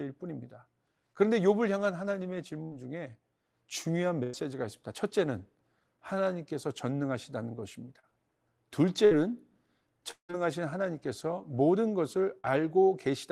뿐입니다. 그런데 욥을 향한 하나님의 질문 중에 중요한 메시지가 있습니다. 첫째는 하나님께서 전능하시다는 것입니다. 둘째는 전능하신 하나님께서 모든 것을 알고 계시다는